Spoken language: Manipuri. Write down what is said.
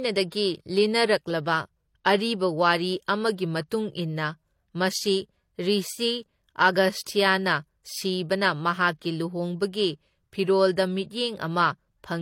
ꯊꯥꯏꯅꯗꯒꯤ ꯂꯤꯅꯔꯛꯂꯕ ꯑꯔꯤꯕ ꯋꯥꯔꯤ ꯑꯃꯒꯤ ꯃꯇꯨꯡ ꯏꯟꯅ, ꯃꯁꯤ ꯔꯤꯁꯤ ꯑꯒꯁꯊ꯭ꯌꯅ ꯁꯤꯕꯅ ꯃꯍꯥꯛꯀꯤ ꯂꯨꯍꯣꯡꯕꯒꯤ ꯐꯤꯔꯣꯜꯗ ꯃꯤꯠꯌꯦꯡ ꯑꯃ